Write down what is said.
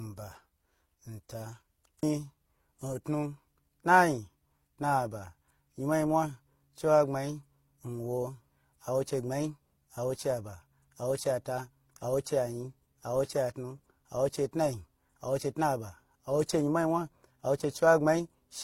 nba nta nyin ntun tnayin tnaba yinmwa yinmwa chiwagbmayi nwo awo chei gbayi awo chaba awo chata awo chayin awocha tnu awo cha tnayi awo che tnaba awo che yinmwa yinmwa awo che chiwagbmayi